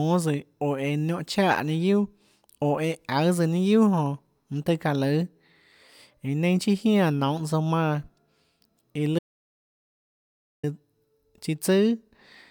jmónâ tsøã oå eã niónhã chaè ninâ guiuà oå eã aùâtsøã ninâ guiuà jonã çaã lùâ iã neinâ chiâ jiánã nounhå tsouã manã iã lùã tsøã tsùà